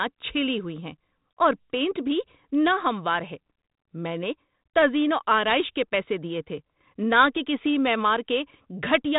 چھلی ہوئی ہیں، اور پینٹ بھی ناہموار ہے۔ میں نے تزئین و آرائش کے پیسے دیے تھے، نہ کہ کسی معمار کے گھٹیا